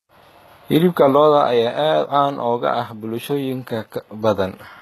Hilibka lo'da ayaa aad caan uga ah bulshooyin badan.